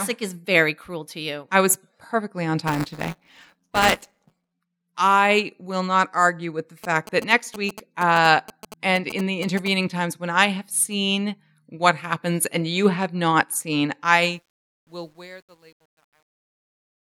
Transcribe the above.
know, is very cruel to you. I was perfectly on time today, but I will not argue with the fact that next week uh, and in the intervening times when I have seen what happens and you have not seen, I will wear the label that I will be smug